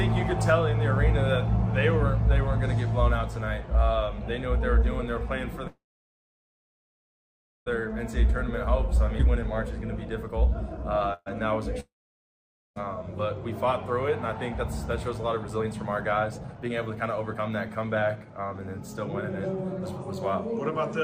think you could tell in the arena that they were they weren't going to get blown out tonight. Um, they knew what they were doing. They were playing for their NCAA tournament hopes. I win in March is going to be difficult, uh, and that was extremely Um, but we fought through it, and I think that's that shows a lot of resilience from our guys being able to kind of overcome that comeback um, and then still winning it was, was, wild. What about the,